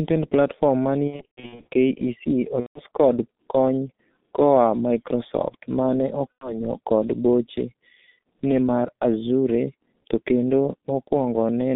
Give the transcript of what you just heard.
Kontent platform manie ei KEC olos kod kony koa Microsoft, mane okonyo kod boche ne mar Azure to kendo mokwongo nene